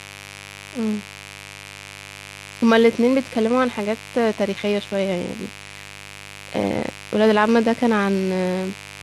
مم. هما الاتنين بيتكلموا عن حاجات تاريخية شوية يعني آه، ولاد العم ده كان عن آه،